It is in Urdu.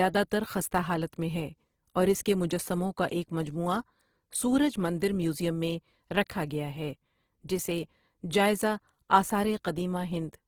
زیادہ تر خستہ حالت میں ہے، اور اس کے مجسموں کا ایک مجموعہ سورج مندر میوزیم میں رکھا گیا ہے، جسے جائزہ آثار قدیمہ ہند